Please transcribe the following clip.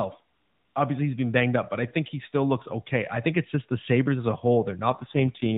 health. Obviously, he's been banged up, but I think he still looks okay. I think it's just the Sabres as a whole. They're not the same team.